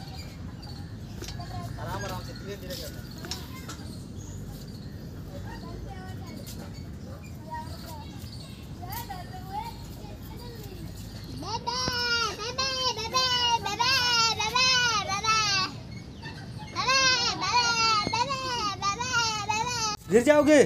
गिर जाओगे